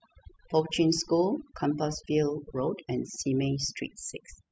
Poi Ching School Compassvale Road and Simei Street six